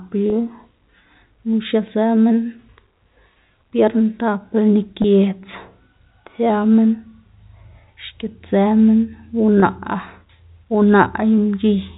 yu, xiazë minn biern tap lni giedz xia minn xgitzë minn, unaꞌ, unaꞌ y mgiy